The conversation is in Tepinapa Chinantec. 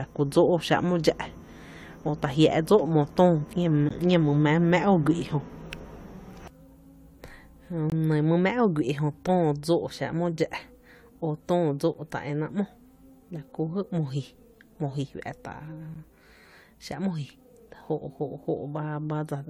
la ku dsóó’ xaá´’ ‘mo dxá’ o ta jiáá’ dsóó’ ‘mo töö ‘ñee mý mⱥⱥ óó guí’ jö jö my mⱥⱥ óó guí’ jö töö dsóó’ xáá’ ´mo dxá’ o töö dsóó’ t e´náá’ ´mo laa ku jy ‘mo ji, ji fⱥⱥ’tá’ xáá’ ‘mo jó ba ba ba